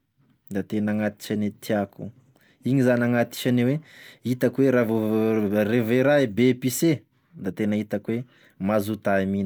da tena agnatisane tiako io, igny zany agnatisane oe, hitako oe raha vo- re voa raha e be épicé, da tena hitako oe mazoto ah e mihina